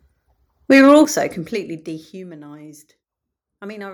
We were also completely dehumanized I mean, I